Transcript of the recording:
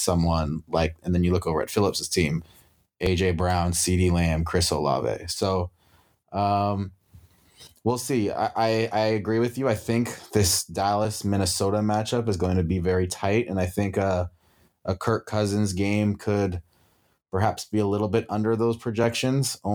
someone like. And then you look over at Phillips's team AJ Brown, CD Lamb, Chris Olave. So um, we'll see. I, I, I, agree with you. I think this Dallas Minnesota matchup is going to be very tight, and I think uh, a Kirk Cousins game could perhaps be a little bit under those projections,